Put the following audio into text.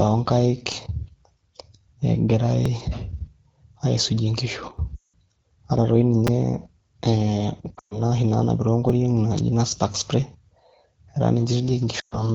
lonkai egirai aisujie nkishu, ata toi ninye eh kuna oshi nanapi tonkoriong'i naji nastack spray ,amu